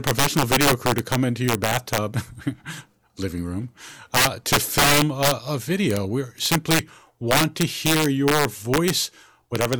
a professional video crew to come into your bathtub, living room, uh, to film a, a video. We simply want to hear your voice, whatever